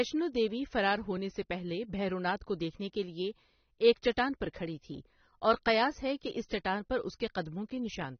ویشنو دیوی فرار ہونے سے پہلے بھیروناتھ کو دیکھنے کے لیے ایک چٹان پر کھڑی تھی اور قیاس ہے کہ اس چٹان پر اس کے قدموں کے نشان